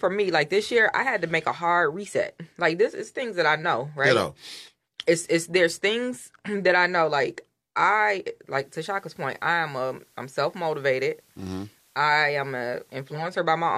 for me, like this year I had to make a hard reset. Like this is things that I know, right? It's it's there's things that I know like I like to Shaka's point, I am a I'm self motivated. Mm-hmm. I am a influencer by my